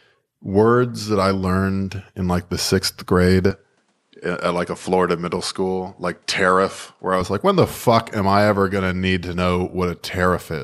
words that I learned in like the sixth grade at like a Florida middle school, like tariff, where I was like, when the fuck am I ever going to need to know what a tariff